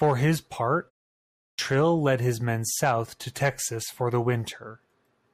For his part, Quantrill led his men south to Texas for the winter.